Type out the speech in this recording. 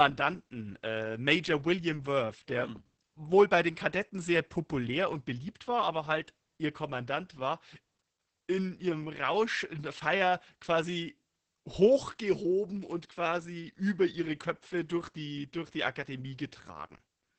Kommandanten, äh, Major William Worth, der mhm. wohl bei den Kadetten sehr populär und beliebt war, aber halt ihr Kommandant war, in ihrem Rausch, in der Feier quasi hochgehoben und quasi über ihre Köpfe durch die, durch die Akademie getragen.